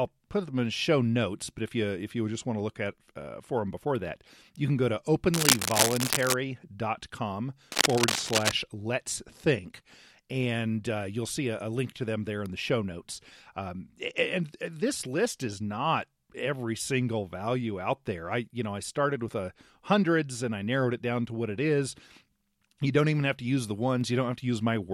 will put them in show notes. But if you if you just want to look at uh, for them before that, you can go to openlyvoluntary.com forward slash let's think and uh, you'll see a, a, link to them there in the show notes. Um, and, and this list is not every single value out there. I you know I started with a hundreds and I narrowed it down to what it is. You don't even have to use the ones. You don't have to use my